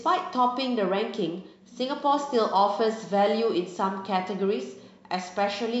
despite topping the ranking Singapore still offers value in some categories especially